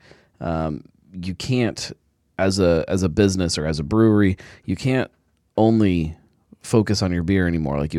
um, you can't as a as a business or as a brewery you can't only focus on your beer anymore. Like you